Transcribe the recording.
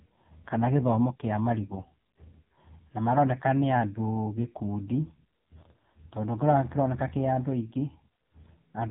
kana gĩthomo kĩa marigũ. Na maroneka nĩ andũ gĩkũndi, tondũ ũngĩrora kĩroneka kĩ andũ aingĩ na andũ